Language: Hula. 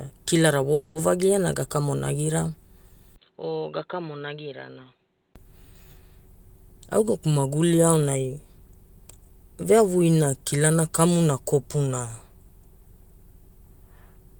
kilara or gakamonagirana. Au geku maguli aonai veavu ina kilana kamuna kopuna